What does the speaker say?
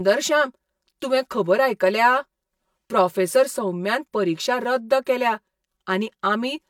सुंदरश्याम, तुवें खबर आयकल्या? प्रॉफेसर सौम्यान परिक्षा रद्द केल्या आनी आमी